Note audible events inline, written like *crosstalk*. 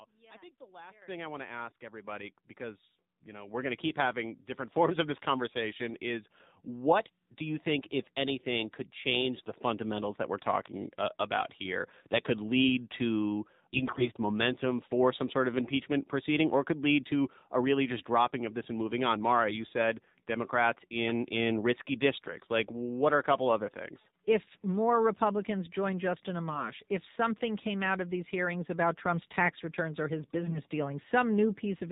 Yes, I think the last thing I want to ask everybody, because you know, we're going to keep having different *laughs* forms of this conversation is what do you think, if anything, could change the fundamentals that we're talking uh, about here that could lead to increased momentum for some sort of impeachment proceeding or could lead to a really just dropping of this and moving on? Mara, you said Democrats in, in risky districts. Like, what are a couple other things? If more Republicans join Justin Amash, if something came out of these hearings about Trump's tax returns or his business dealings, some new piece of